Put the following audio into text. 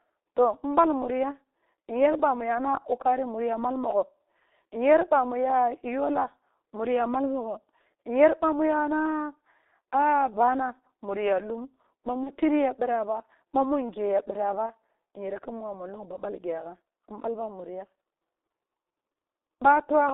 to nbal muri ya, nyer bamu yana wukari muriya mal mogho, nyer bamun yay ola muriya me l mogho, nyer bamu yanaa a bara muri y alum, ba mu titi ya bira ba bamu ngeya bira nyer kin mda monlong ba balgya gha nbal bam muri ya, ba twa